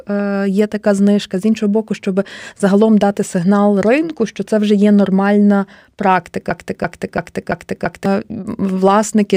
є така знижка. З іншого боку, щоб загалом дати сигнал ринку, що це вже є нормальна практика. власники